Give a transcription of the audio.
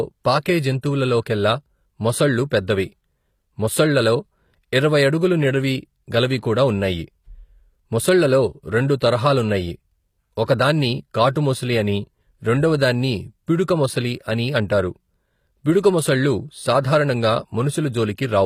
పాకే జంతువులలో కెల్లా మొసళ్ళు పెద్దవి. మోసళ్లలో ఇరవై అడుగుల నిడివి గలవికూడా ఉన్నాయి. మొసళ్ళలో రెండు తరహాలున్నాయి. ఒకదాన్ని కాటు మొసలి అనీ, రెండవదాన్ని పిడుక మొసలి అనీ అంటారు. పిడుక మొసళ్ళు సాధారణంగా మనుషుల జోలికి రావు.